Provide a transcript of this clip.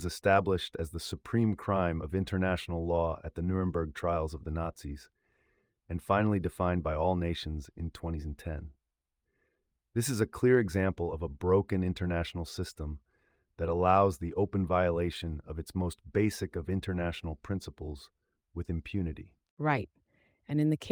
established as the supreme crime of international law at the Nuremberg trials of the Nazis, and finally defined by all nations in 2010. This is a clear example of a broken international system that allows the open violation of its most basic of international principles with impunity. Right. And in the